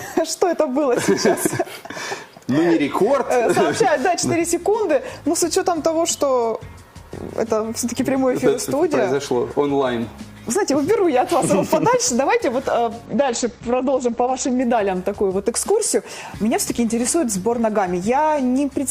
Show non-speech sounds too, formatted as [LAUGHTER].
что это было сейчас? [LAUGHS] Ну, не рекорд. Э, Сообщают, да, 4 секунды. Но ну, с учетом того, что это все-таки прямой эфир студии. Это Произошло онлайн знаете, уберу я от вас его [LAUGHS] подальше. Давайте вот э, дальше продолжим по вашим медалям такую вот экскурсию. Меня все-таки интересует сбор ногами. Я не